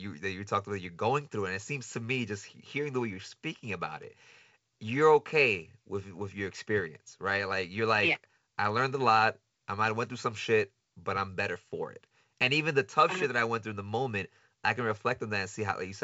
you that you talked about you're going through and it seems to me just hearing the way you're speaking about it you're okay with with your experience, right? Like you're like, yeah. I learned a lot. I might have went through some shit, but I'm better for it. And even the tough uh-huh. shit that I went through in the moment, I can reflect on that and see how, like you said,